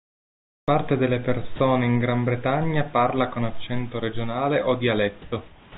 parte delle persone in Gran Bretagna parla con accento regionale o dialetto.